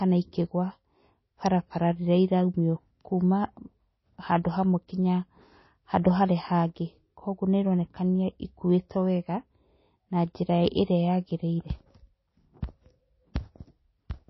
kana ikĩgũa barabara rĩrĩa iraumio kuma handũ hamwe nginya handũ harĩa hangĩ. Koguo nĩ ironekania ikuĩtũo wega na njĩra ĩrĩa yagĩrĩire.